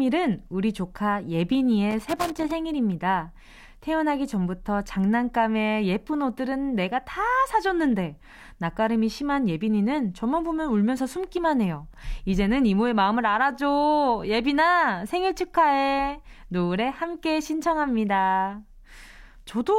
13일은 우리 조카 예빈이의 세 번째 생일입니다. 태어나기 전부터 장난감에 예쁜 옷들은 내가 다 사줬는데 낯가림이 심한 예빈이는 저만 보면 울면서 숨기만 해요. 이제는 이모의 마음을 알아줘. 예빈아 생일 축하해. 노래 함께 신청합니다. 저도